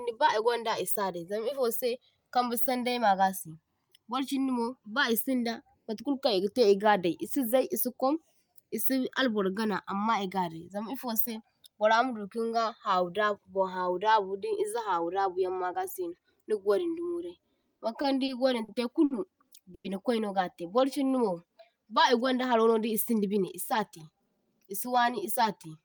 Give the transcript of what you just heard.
ba igwaŋda is dai, zam ifose Kamba saŋdai magase. Borchindi mo ba isinda matkul kaŋ igate iga dai, isi zai, isi kwam, isi albor gaŋa, amma iga dai zam ifose bara madu kinga hawu dabu, bon hawo dabu din ize hawu dabuyan magase nigi wadin dumo dai. Baŋkaŋ diga wadin te kulu bine kwai no gate, barchindi wo ba igaŋda haro no da isinda bine isate isi waŋi isate,